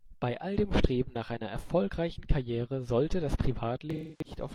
Bei all dem Streben nach einer erfolgreichen Karriere sollte das Privatleben nicht auf